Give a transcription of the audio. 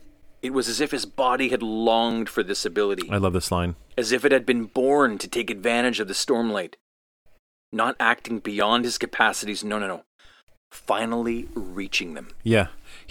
It was as if his body had longed for this ability. I love this line. As if it had been born to take advantage of the stormlight. Not acting beyond his capacities. No, no, no. Finally reaching them. Yeah.